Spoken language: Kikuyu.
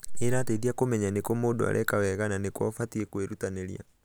nĩĩrateithia kũmenya nĩkũ mũndũ areka wega na nĩkũ ũbatie kwĩrutanĩria.